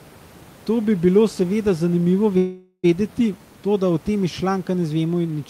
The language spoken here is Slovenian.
To bi bilo seveda zanimivo vedeti, toda o tem iz članka ne zvemo